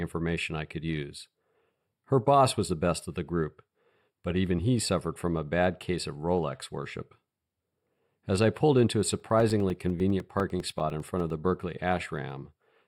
information I could use. Her boss was the best of the group, but even he suffered from a bad case of Rolex worship. As I pulled into a surprisingly convenient parking spot in front of the Berkeley ashram,